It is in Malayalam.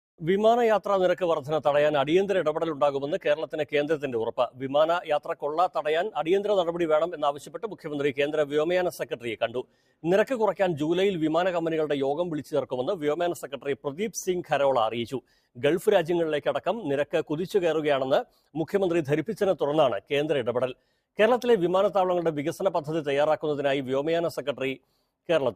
വിമാനയാത്രാ നിരക്ക് വർധന തടയാൻ അടിയന്തര ഇടപെടലുണ്ടാകുമെന്ന് കേരളത്തിന് കേന്ദ്രത്തിന്റെ ഉറപ്പ് വിമാനയാത്ര കൊള്ള തടയാൻ അടിയന്തര നടപടി വേണം എന്നാവശ്യപ്പെട്ട് മുഖ്യമന്ത്രി കേന്ദ്ര വ്യോമയാന സെക്രട്ടറിയെ കണ്ടു നിരക്ക് കുറയ്ക്കാൻ ജൂലൈയിൽ വിമാന കമ്പനികളുടെ യോഗം വിളിച്ചു ചേർക്കുമെന്ന് വ്യോമയാന സെക്രട്ടറി പ്രദീപ് സിംഗ് ഖരോള അറിയിച്ചു ഗൾഫ് രാജ്യങ്ങളിലേക്കടക്കം നിരക്ക് കുതിച്ചു കയറുകയാണെന്ന് മുഖ്യമന്ത്രി ധരിപ്പിച്ചതിനെ തുടർന്നാണ് കേന്ദ്ര ഇടപെടൽ കേരളത്തിലെ വിമാനത്താവളങ്ങളുടെ വികസന പദ്ധതി തയ്യാറാക്കുന്നതിനായി വ്യോമയാന സെക്രട്ടറി